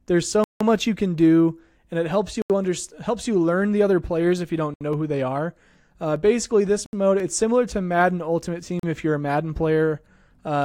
there's so much you can do and it helps you under, helps you learn the other players if you don't know who they are. Uh, basically, this mode it's similar to Madden Ultimate Team if you're a Madden player, uh,